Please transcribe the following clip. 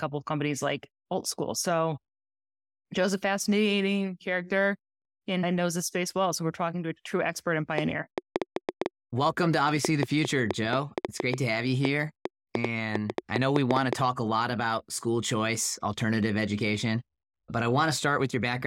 couple of companies like Old School. So Joe's a fascinating character and, and knows the space well. So we're talking to a true expert and pioneer. Welcome to Obviously the Future, Joe. It's great to have you here. And I know we want to talk a lot about school choice, alternative education, but I want to start with your background